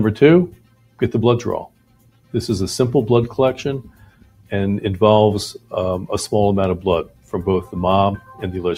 two, get the blood draw. This is a simple blood collection and involves um, a small amount of blood from both the mom and the alleged